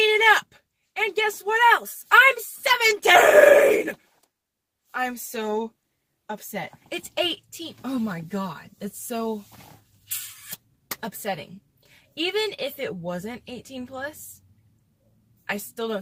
and up. And guess what else? I'm 17! I'm so upset. It's 18. Oh my god. It's so upsetting. Even if it wasn't 18 plus, I still don't